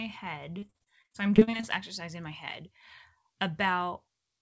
head. So I'm doing this exercise in my head about